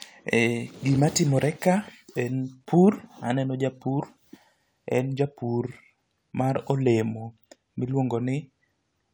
E gima timore ka en pur aneno japur en japur mar olemo miluongo ni